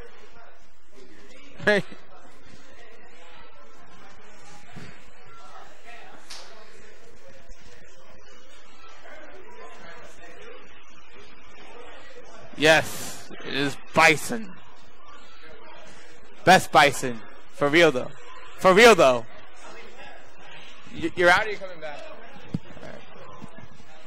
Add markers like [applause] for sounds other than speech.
Hey. [laughs] yes, it is bison. Best bison. For real though. For real though. You're out or you're coming back?